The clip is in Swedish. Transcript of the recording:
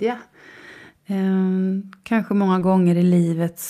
Ehm, kanske många gånger i livet